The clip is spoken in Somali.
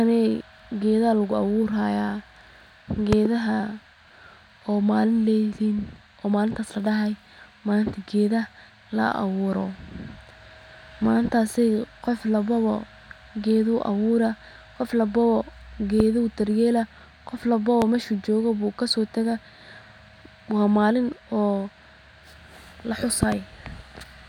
geeda ayaa lagu abuuri haaya, malintaas ladahaay malinta geedaha, qof walbo geeda ayuu abuura, geeda ayuu dar yeela, waa maalin laxusaayo.